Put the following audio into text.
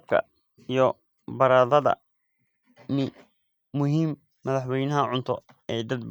iyo baradhada ni muhiim madaxweynaha cunto ee dad